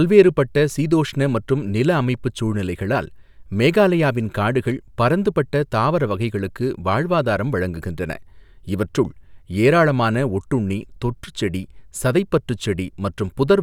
பல்வேறுபட்ட சீதோஷ்ண மற்றும் நிலஅமைப்புச் சூழ்நிலைகளால், மேகாலயாவின் காடுகள் பரந்துபட்ட தாவர வகைகளுக்கு வாழ்வாதாரம் வழங்குகின்றன, இவற்றுள் ஏராளமான ஒட்டுண்ணி, தொற்றுச்செடி, சதைப்பற்றுச் செடி மற்றும் புதர்